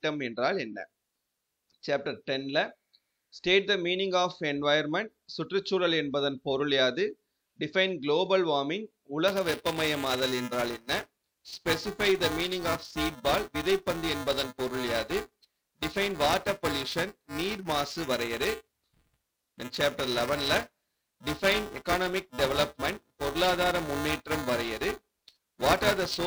திட்டம் என்றால் என்ன சாப்டர் டென்ல state the meaning of environment சுற்றுச்சூழல் என்பதன் பொருள் யாது டிஃபைன் குளோபல் வார்மிங் உலக வெப்பமயமாதல் என்றால் என்ன specify the meaning of seed ball விதைப்பந்து என்பதன் பொருள் யாது டிஃபைன் வாட்டர் பொல்யூஷன் நீர் மாசு வரையறு தென் சாப்டர் லெவனில் டிஃபைன் எக்கானமிக் டெவலப்மெண்ட் பொருளாதார முன்னேற்றம் வரையறு வாட் ஆர் த